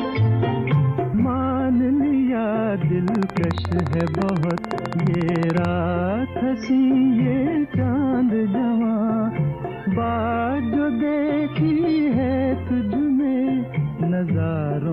यश है बहुत ये रात हसी ये चांद जवा बात जो देखी है तुझ में नजारों